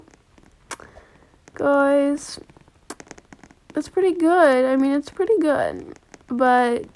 guys. It's pretty good. I mean, it's pretty good. But